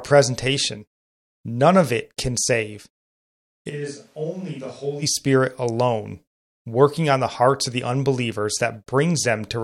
presentation. None of it can save. It is only the Holy Spirit alone working on the hearts of the unbelievers that brings them to